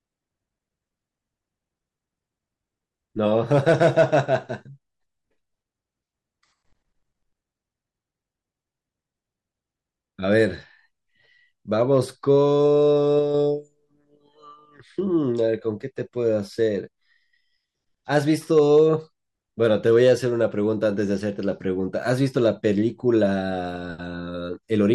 No. A ver. Vamos con... Hmm, a ver, ¿con qué te puedo hacer? ¿Has visto... Bueno, te voy a hacer una pregunta antes de hacerte la pregunta. ¿Has visto la película El